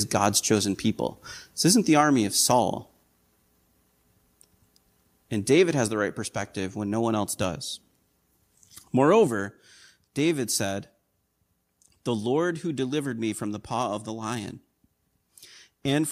God's chosen people. This isn't the army of Saul. And David has the right perspective when no one else does. Moreover, David said, The Lord who delivered me from the paw of the lion and